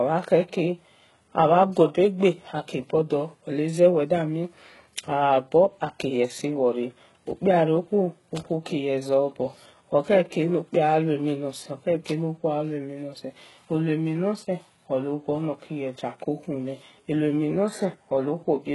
obha kheke abha-guobe-gbe aki bodo oleze agha bor aki yesebhore okpia gha bo khuo okiye zobo okhere no kpia gha lue mhi nosen okhere no-khuo gha luemhi nosen uluemhi nosen ole obor nor ki ye dia kokhun le uluemhi nose ole okhuo bio